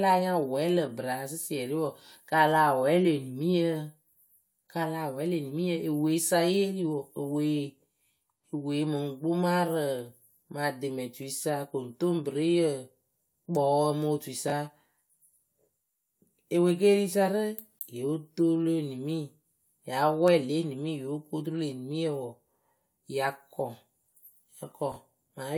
lah nya wɛɛ lǝ̈ bɨraa sɨsiɛrɩ wɔɔ, kaa lah wɛɛ lë enimiyǝǝǝ. Kaa lah wɛɛ lë enimiyǝ eweyɨsa yée ri wɔɔ, ewee, ewee mɨŋ gbomarǝ, mɨ ademɛtuisa koŋtoŋpɨreyǝ, kpɔwǝ mɨ otuisa ewekeeriyɨsa rɨ, yóo toolu enimii, yáa wɛɛ lě enimii yóo ku oturu lë enimiyǝ wɔɔ, ya kɔ. Ya kɔ, mɨ